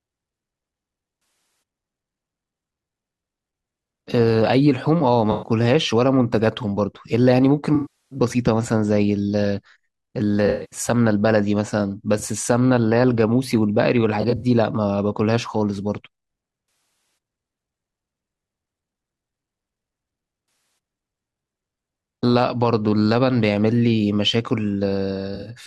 آه، اي لحوم اه ما باكلهاش ولا منتجاتهم برضو الا يعني ممكن بسيطه مثلا زي ال ال السمنه البلدي مثلا بس السمنه اللي هي الجاموسي والبقري والحاجات دي لا ما باكلهاش خالص برضو لا برضو اللبن بيعمل لي مشاكل آه، في